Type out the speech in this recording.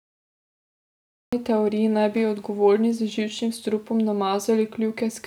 teoriji naj bi odgovorni z živčnim strupom namazali kljuke